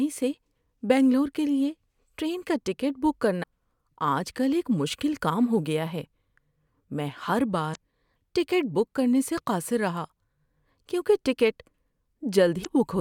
سے بنگلور کے لیے ٹرین کا ٹکٹ بک کرنا آج کل ایک مشکل کام ہو گیا ہے۔ میں ہر بار ٹکٹ بک کرنے سے قاصر رہا کیونکہ ٹکٹ جلد بک ہو